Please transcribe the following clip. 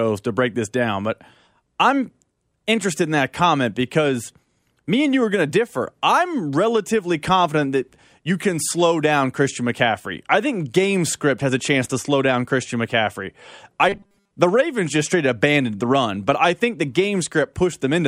shows to break this down, but I'm interested in that comment because – me and you are going to differ. I'm relatively confident that you can slow down Christian McCaffrey. I think game script has a chance to slow down Christian McCaffrey. I the Ravens just straight abandoned the run, but I think the game script pushed them into